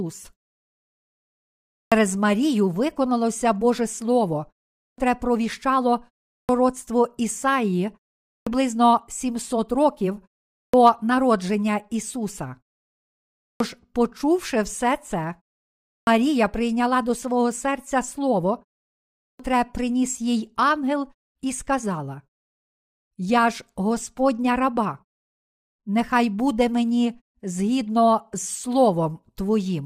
Ісус. Через Марію виконалося Боже Слово, котре провіщало пророцтво Ісаї приблизно 700 років до народження Ісуса. Тож, почувши все це, Марія прийняла до свого серця слово, котре приніс їй ангел, і сказала: Я ж Господня раба, нехай буде мені згідно з Словом Твоїм.